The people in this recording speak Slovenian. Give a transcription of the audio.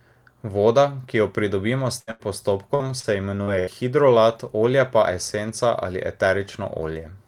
Voda, ki jo pridobimo s tem postopkom, se imenuje hidrolat, olje pa esenca ali eterično olje.